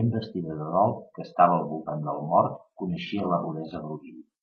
gent vestida de dol que estava al voltant del mort coneixia la rudesa del vell,